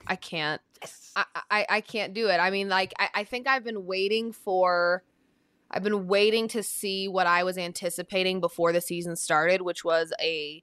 I can't. I, I, I can't do it. I mean, like I, I think I've been waiting for. I've been waiting to see what I was anticipating before the season started, which was a